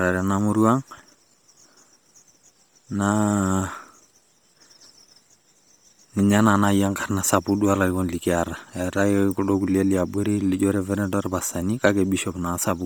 tenamurua ang', naa ninye naa naaji enkarna sapuk duo olarikoni likiyata, eetai kuldo kulie liabori lijo Reverend olpastani kake Bishop naa osapuk